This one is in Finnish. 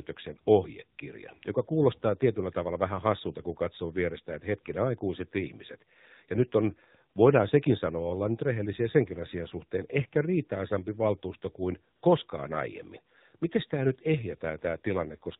käytöksen ohjekirjan, joka kuulostaa tietyllä tavalla vähän hassulta, kun katsoo vierestä, että hetkinen aikuiset ihmiset. Ja nyt on, voidaan sekin sanoa, olla nyt rehellisiä senkin asian suhteen, ehkä riitaisampi valtuusto kuin koskaan aiemmin. Miten tämä nyt ehjätään tämä tilanne, koska